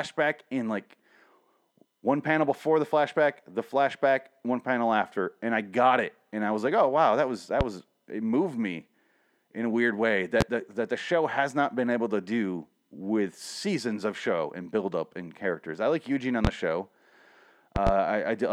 flashback in like one panel before the flashback, the flashback, one panel after, and I got it. And I was like, oh wow, that was that was it moved me in a weird way that the, that the show has not been able to do with seasons of show and build up and characters. I like Eugene on the show. Uh, I, I, I,